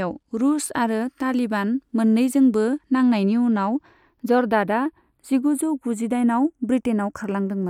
रूस आरो तालिबान मोननैजोंबो नांनायनि उनाव जरदादआ जिगुजौ गुजिदाइन आव ब्रिटेनआव खारलांदोंमोन।